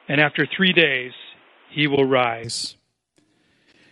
And after three days, he will rise.